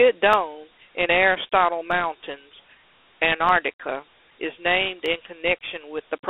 Dome in Aristotle Mountains, Antarctica is named in connection with the